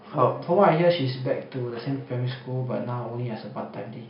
from from what I hear she's back to the same primary school but now only as a part time teacher